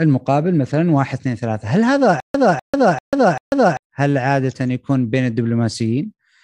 المقابل مثلا واحد اثنين ثلاثه، هل هذا هل عاده يكون بين الدبلوماسيين؟